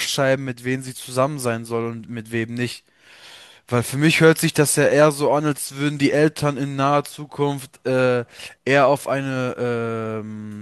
vorschreiben, mit wem sie zusammen sein soll und mit wem nicht. Weil für mich hört sich das ja eher so an, als würden die Eltern in naher Zukunft äh, eher auf eine ähm,